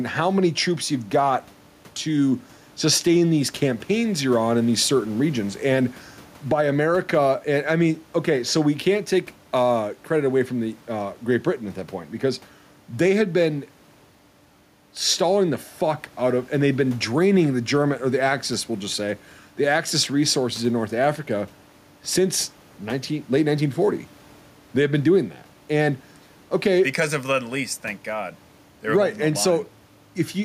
how many troops you've got to sustain these campaigns you're on in these certain regions. And by America, and I mean, okay, so we can't take uh, credit away from the uh, Great Britain at that point because they had been stalling the fuck out of, and they've been draining the German or the Axis, we'll just say, the Axis resources in North Africa since 19 late 1940. They have been doing that. And okay, because of the Lease, thank God. right. And so if you